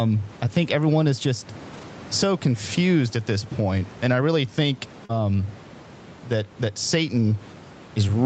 Um, I think everyone is just so confused at this point, and I really think um, that that Satan is